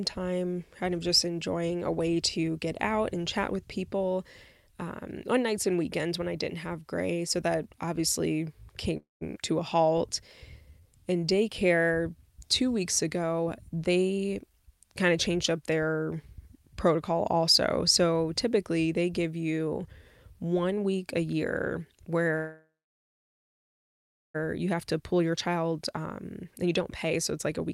time, kind of just enjoying a way to get out and chat with people um, on nights and weekends when I didn't have Gray. So that obviously came to a halt. In daycare, two weeks ago, they kind of changed up their protocol also. So typically, they give you one week a year where you have to pull your child um, and you don't pay. So it's like a week